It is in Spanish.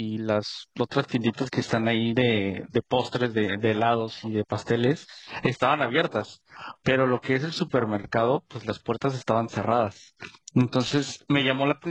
y las otras tienditas que están ahí de, de postres, de, de helados y de pasteles estaban abiertas, pero lo que es el supermercado, pues las puertas estaban cerradas. Entonces me llamó la atención